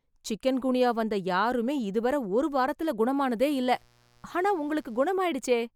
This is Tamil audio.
சிக்கன் குனியா வந்த யாருமே இதுவர ஒரு வாரத்துல குணமானதே இல்ல ஆனா உங்களுக்கு குணமாயிடுச்சே